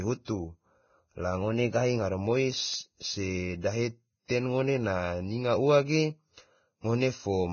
madihutu, la ngone gahi garamoi se dahe te ngone na nyinga ua ge, ngone fo